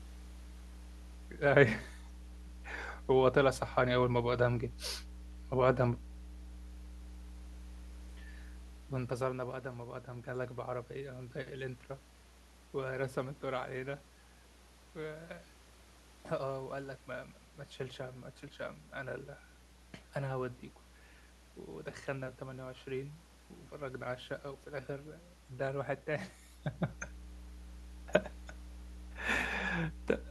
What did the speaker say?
أيوة. هو طلع صحاني اول ما ابو ادهم جه ابو ادهم وانتظرنا ابو ادهم ابو ادهم جالك بعربيه عند الانترا ورسم الدور علينا و... اه وقال لك ما ما ما تشيلش هم ما تشيلش هم انا ال... انا هوديكوا ودخلنا 28 وفرجنا على الشقه وفي الاخر اداها لواحد تاني